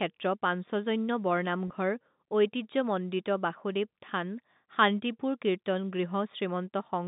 ক্ষেত্ৰপাঞ্চজন্য বৰনামঘৰ ঐতিহ্যমণ্ডিত বাসুদেৱ থানশান্তিপুৰ কীৰ্তন গৃহশ্ৰীমন্ত